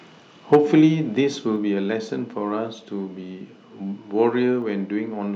hopefully this will be a lesson for us to be warier when doing